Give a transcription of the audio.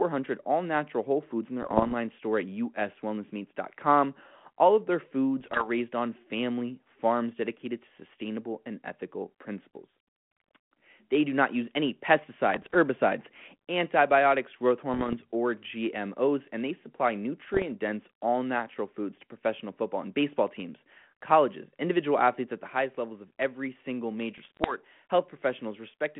400 all natural whole foods in their online store at uswellnessmeats.com. All of their foods are raised on family farms dedicated to sustainable and ethical principles. They do not use any pesticides, herbicides, antibiotics, growth hormones, or GMOs, and they supply nutrient dense, all natural foods to professional football and baseball teams colleges, individual athletes at the highest levels of every single major sport, health professionals, respected